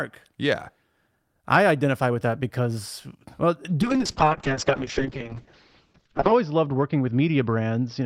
mark. Yeah. I identify with that because, well, doing this podcast got me thinking. I've always loved working with media brands. You